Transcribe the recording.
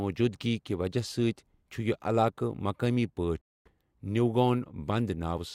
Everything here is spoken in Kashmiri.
موٗجوٗدٕگی کہِ وجہ سۭتۍ چھُ یہِ علاقہٕ مُقٲمی پٲٹھۍ نیوگون بند ناوٕ